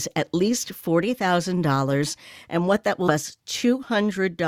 at least $40,000 and what that will us $200